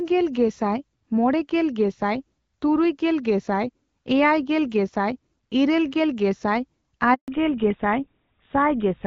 ᱯᱩᱱᱜᱮᱞ ᱜᱮᱥᱟᱭ, ᱢᱚᱲᱮᱜᱮᱞ ᱜᱮᱥᱟᱭ , ᱛᱩᱨᱩᱭ ᱜᱮᱞ ᱜᱮᱥᱟᱭ , ᱮᱭᱟᱭ ᱜᱮᱞ ᱜᱮᱥᱟᱭ , ᱤᱨᱟᱹᱞ ᱜᱮᱞ ᱜᱮᱥᱟᱭ , ᱟᱨᱮᱜᱮᱞ ᱜᱮᱥᱟᱭ , ᱥᱟᱭ ᱜᱮᱥᱟᱭ